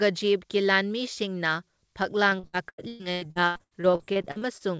ꯑꯧꯔꯪꯒꯖꯦꯕꯀꯤ ꯂꯥꯟꯃꯤꯁꯤꯡꯅ ꯐꯛꯂꯥꯡ ꯀꯥꯈꯠꯂꯤꯉꯩꯗ ꯔꯣꯀꯦꯠ ꯑꯃꯁꯨꯡ